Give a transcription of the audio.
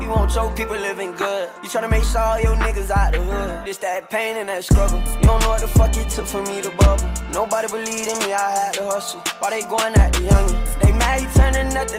show people living good. You try to make sure all your niggas out the hood. It's that pain and that struggle. You don't know what the fuck it took for me to bubble. Nobody believed in me, I had to hustle. Why they going at the youngin'? They mad he turning nothing